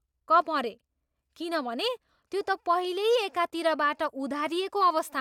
छक्क परेँ किनभने त्यो त पहिल्यै एकातिरबाट उधारिएको अवस्थामा